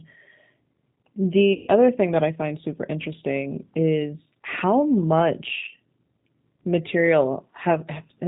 The other thing that I find super interesting is how much material have